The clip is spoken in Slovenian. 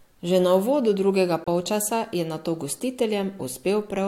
Že na uvodu drugega polčasa je nato gostiteljem uspel